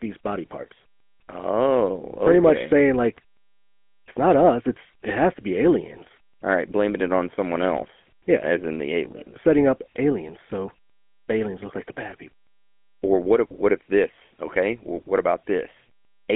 these body parts. Oh, okay. pretty much saying like, it's not us. It's it has to be aliens. All right, blaming it on someone else. Yeah, as in the aliens, setting up aliens so the aliens look like the bad people. Or what? If, what if this? Okay, what about this?